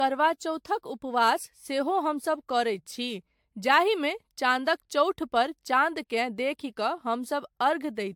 करवाचौथक उपवास सेहो हमसब करैत छी जाहिमे चाँदक चौठपर चाँदकेँ देखि कऽ हमसब अर्घ दैत